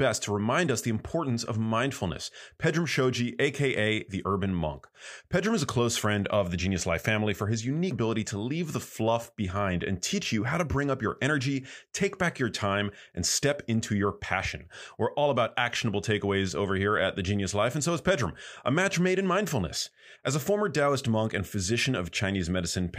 best to remind us the importance of mindfulness. Pedram Shojai, aka the Urban Monk. Pedram is a close friend of the Genius Life family for his unique ability to leave the fluff behind and teach you how to bring up your energy take back your time, and step into your passion. We're all about actionable takeaways over here at The Genius Life, and so is Pedram, a match made in mindfulness. As a former Taoist monk and physician of Chinese medicine,